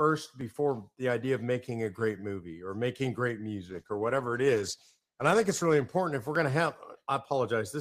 first before the idea of making a great movie or making great music or whatever it is. And I think it's really important if we're going to have, I apologize,